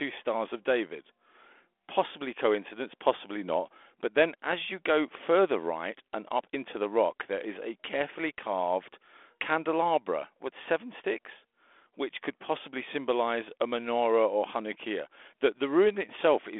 stars of David. Possibly coincidence, possibly not, but then as you go further right and up into the rock, there is a carefully carved candelabra with seven sticks which could possibly symbolize a menorah or Hanukkah. The, the ruin itself is